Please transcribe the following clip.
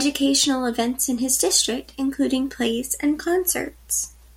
educational events in his district, including plays and concerts.